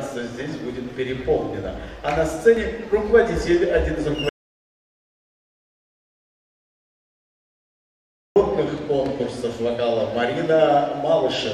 танца здесь будет переполнена. А на сцене руководитель, один из руководителей международных конкурсов вокала Марина Малышева.